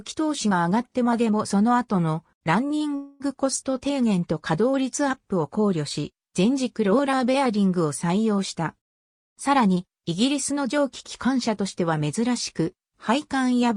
期投資が上がってまでもその後のランニングコスト低減と稼働率アップを考慮し、全軸ローラーベアリングを採用した。さらに、イギリスの蒸気機関車としては珍しく、配管や